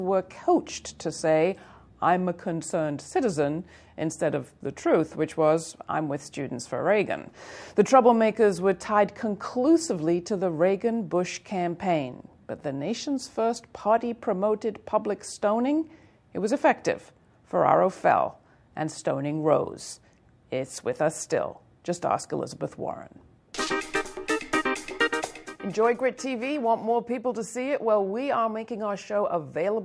were coached to say, I'm a concerned citizen, instead of the truth, which was, I'm with students for Reagan. The troublemakers were tied conclusively to the Reagan Bush campaign, but the nation's first party promoted public stoning, it was effective. Ferraro fell, and stoning rose. It's with us still. Just ask Elizabeth Warren. Enjoy Grit TV? Want more people to see it? Well, we are making our show available